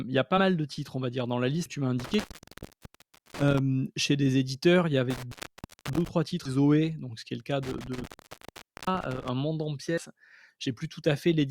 Il y a pas mal de titres, on va dire, dans la liste tu m'as indiqué, chez des éditeurs, il y avait trois titres Zoé, donc ce qui est le cas Un monde en pièces. J'ai plus tout à fait